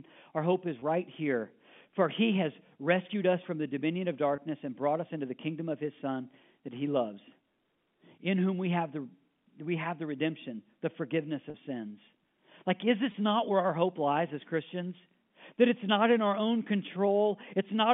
our hope is right here. For he has rescued us from the dominion of darkness and brought us into the kingdom of his Son that he loves, in whom we have the, we have the redemption, the forgiveness of sins. Like, is this not where our hope lies as Christians? That it's not in our own control, it's not